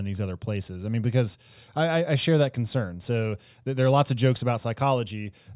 in these other places. I mean, because I, I share that concern. So th- there are lots of jokes about psychology